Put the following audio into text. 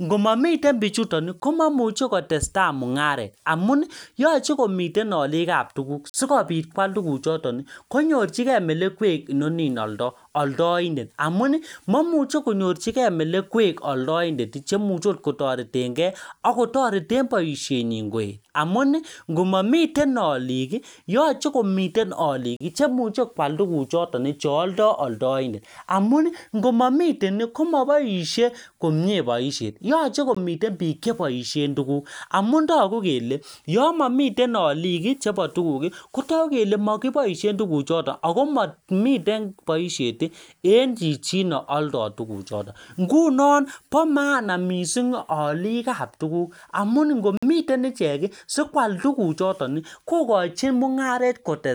ngomamiten pichuton, komamuche kotestai mung'aret. Amun, yache komiten alikap tuguk. Sikobit kwaal tuguk choton. Konyorchikei melekwek inonin aldoi, aldaindet. Amun, mamuchi konyorchikei melekwek aldaindet, chemuchi angot kotoretenkey, akotorete boisien nyi koi. Amun, ngomamiten alik, yache komiten alik, chemuche kwal tugun chuton, che aldoi aldaindet. Amun, ngomamiten komaboisie komyee boisiet. Yache komiten biik che boisien tuguk. Amu togu kele, yamamiten alik chebo tuguk, kotau kele makiboisien tuguk choton. Akomamiten boisiet eng chichin aldoi tugun chuto. Ngunon po maana missing alikap tuguk. Amun ngomiten ichek, sikwal tuguk choton, kokochin mung'aret